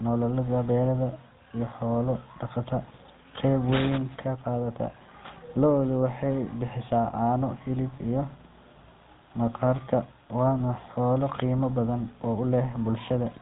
nolosha beeraleyda iyo xoolo dhaqatada qayb weyn ka qaadata. Lo’du waxay bixisaa caano, hilib, iyo maqaarka, waana xoolo qiimo badan u leh bulshada.